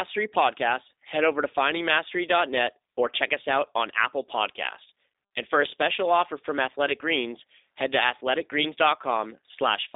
Mastery podcast, head over to findingmastery.net or check us out on Apple Podcasts. And for a special offer from Athletic Greens, head to athleticgreens.com slash